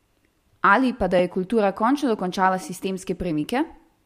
Ali pa da je kultura končno dočakala sistemske premike?